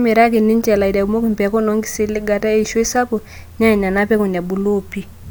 Kemiraki ninche lairemok mpekun o enkisiligata eishoi sapuk, neeny nena pekun ebulu oopi